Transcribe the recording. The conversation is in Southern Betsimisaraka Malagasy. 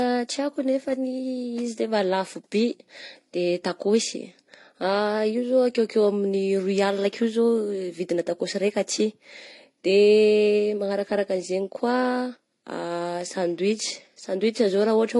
tegna tiako nefany izy izay lafo by, de takôsy, io zao akeokeo amin'ny roy aligna akeo zao vidina takôsy raika aty, de manarakaraka zegny koa sandwich, sandwich zao raha ohatra